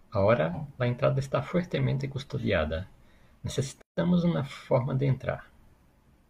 Ahora , la entrada está fuertemente custodiada . Necesitamos una forma de entrar .